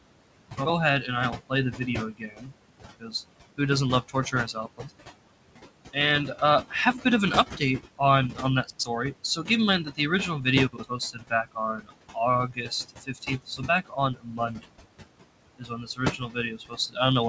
I'll go ahead and I will play the video again because who doesn't love torturing ourselves? And uh, have a bit of an update on on that story. So keep in mind that the original video was posted back on August fifteenth, so back on Monday is when this original video was posted. I don't know when the